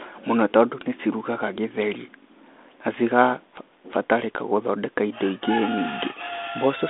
mũno tondũ nĩcirugaga gĩtheri na cigabatarĩka gũthondeka indo ingĩ nyingĩ. mboco